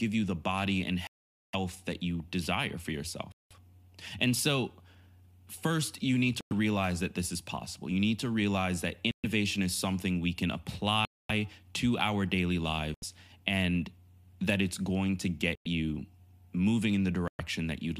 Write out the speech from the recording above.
give you the body and health that you desire for yourself. And so, first, you need to realize that this is possible. You need to realize that innovation is something we can apply to our daily lives and that it's going to get you moving in the direction that you'd